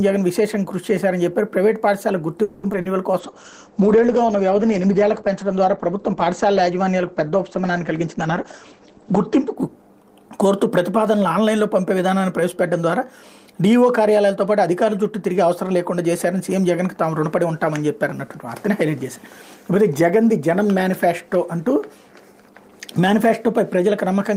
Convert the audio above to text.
జగన్ విశేషంగా కృషి చేశారని చెప్పారు ప్రైవేట్ పాఠశాల గుర్తింపు రెన్యువల్ కోసం మూడేళ్లుగా ఉన్న వ్యవధిని ఎనిమిదేళ్లకు పెంచడం ద్వారా ప్రభుత్వం పాఠశాల యాజమాన్యాలకు పెద్ద ఉపశమనాన్ని కలిగించిందన్నారు గుర్తింపు కోరుతూ ప్రతిపాదనలు ఆన్లైన్లో పంపే విధానాన్ని ప్రవేశపెట్టడం ద్వారా డిఓ కార్యాలయాలతో పాటు అధికారుల చుట్టూ తిరిగి అవసరం లేకుండా చేశారని సీఎం జగన్కి తాము రుణపడి ఉంటామని చెప్పారు అన్నట్టు వార్తను హైలైట్ చేశారు జగన్ జగన్ది జనం మేనిఫెస్టో అంటూ మేనిఫెస్టోపై ప్రజలకు నమ్మకం